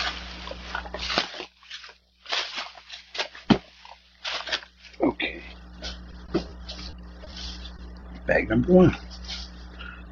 bag number one.